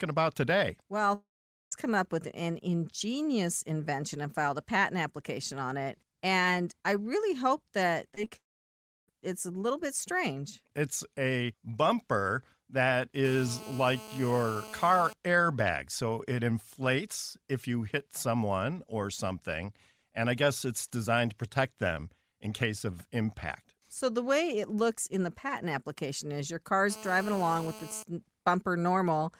about today? Well, come up with an ingenious invention and filed a patent application on it. And I really hope that they can It's a little bit strange. It's a bumper that is like your car airbag. So it inflates if you hit someone or something. And I guess it's designed to protect them in case of impact. So the way it looks in the patent application is your car's driving along with its bumper normal.